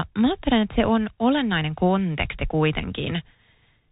mä ajattelen, että se on olennainen konteksti kuitenkin,